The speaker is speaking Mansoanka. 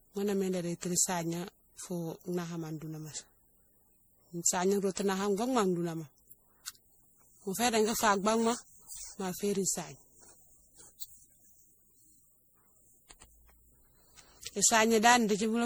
ghounné mine la rétini sahigna fou nahama an dounama. Sahigna rotounan naha bouma an dounama son, sahigna rotou naha bouma an dounama, mo fé régui fa an baghma ma férine sahigne. Isahigna dane dékdi mola